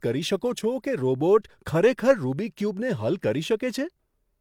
કરી શકો છો કે રોબોટ ખરેખર રુબિક ક્યુબને હલ કરી શકે છે?